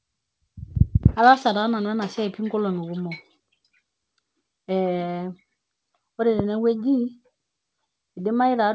Ataasa taa nanu ena siai pii nkolong'i kumuk, eeh ore tenewueji eidimayu